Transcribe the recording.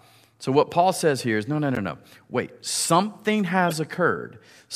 So, what Paul says here is no, no, no, no. Wait, something has occurred,